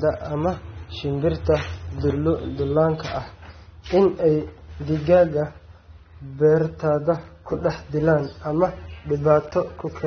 ama shimbiraha duullaanka ah) in ay digaagga beertaada ku dhex dilaan ama dhibaato ku